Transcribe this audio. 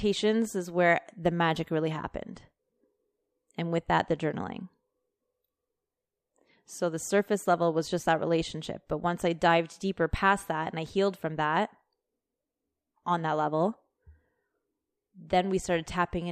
meditations is where the magic really happened. And with that, the journaling. So the surface level was just that relationship. But once I dived deeper past that and I healed from that on that level, then we started tapping